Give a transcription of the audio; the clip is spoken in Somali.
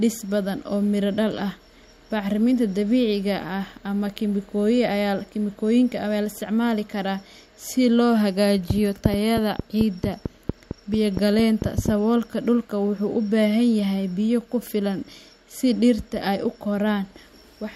dhis badan oo miro dhal ah. Bacriminta dabiiciga ah ama kiimikooyin ayaa loo isticmaali karaa si loo hagaajiyo tayada ciidda. Biyo gelinta, Saboolka dhulka wuxuu u baahan yahay biyo ku filan si dhirta ay u koraan. Waxaa